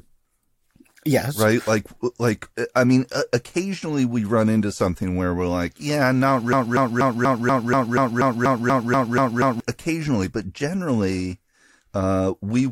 Yes. Right. Like, like, uh, I mean, occasionally we run into something where we're like, yeah, not really occasionally, but generally, uh, we